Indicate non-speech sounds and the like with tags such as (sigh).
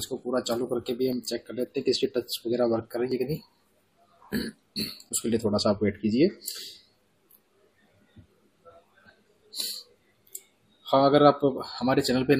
इसको पूरा चालू करके भी हम चेक कर लेते हैं कि इसकी टच वगैरह वर्क कर रही है कि नहीं (clears throat) उसके लिए थोड़ा सा आप वेट कीजिए हाँ अगर आप हमारे चैनल पे